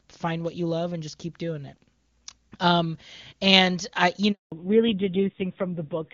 find what you love and just keep doing it. Um, and I, you really deducing from the book